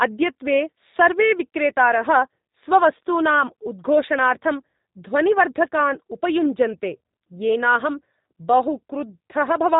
अद्यत्वे सर्वे विक्रेतारः स्ववस्तूनाम् उद्घोषणार्थं ध्वनिवर्धकान् उपयुञ्जन्ते, येनाहं बहु क्रुद्धः भवामि।